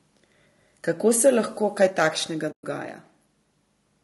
Kako se lahko kaj takšnega dogaja?